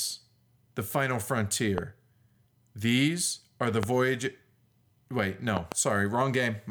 the final frontier. These are the voyage. Wait, no, sorry, wrong game.